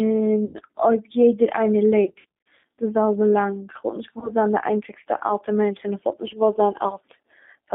און, אויב יעדער איינער לעבט די זעלבע לאנג, איך וואלט נישט געוואלט זיין די איינציגסטע אלטע מענטש און איך וואלט נישט געוואלט זיין אלט פאר